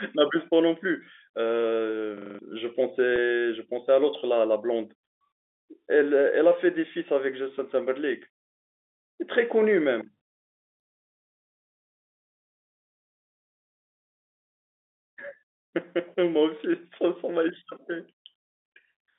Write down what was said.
n'abuse pas non plus. Euh, je pensais, je pensais à l'autre, là, la blonde. Elle, elle a fait des feats avec Justin Timberlake. Très connue même. Moi aussi, ça, ça m'a échappé.